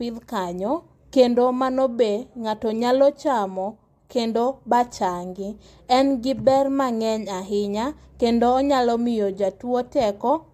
opidh kanyo, kendo mano be ngáto nyalo chamo kendo ba changi. En gi ber mangény ahinya, kendo onyalo miyo jatuo teko